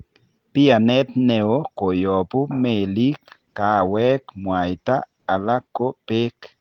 Bianeet neoo koyobu meelik, kaweek, muaita ala ko beek